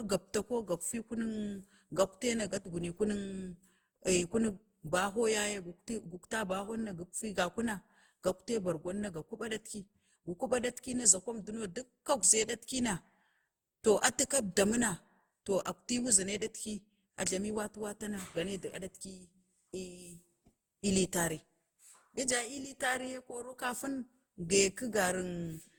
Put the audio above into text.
gapti gaffi kunəng, gaktee na get gum kuneng, ee kuneng bahoo ya yi gukta bahonna, goffi ga kuna, gaktee bargon na ga kuɓe datki, gə ku ɓee datki na zakuwun duno, dukka əkzee datki na to atu kab da muna, to əkti wuzini datki a jlami wata wata na gane du aɗatki ii tt, litari, gəja ii litari yee, koro katin, geki garung,